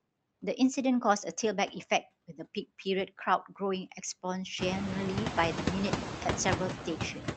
the incident caused a tailback effect with the peak period crowd growing exponentially by the minute at several station